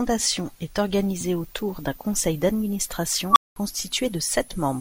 fondation est organisée autour d'un conseil d'administration constitué de sept membres.